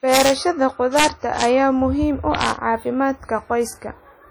Beerashada khudaarta ayaa muhiim u ah caafimaadka qoyska.